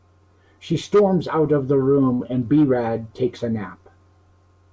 She storms out of the room and B-Rad takes a nap.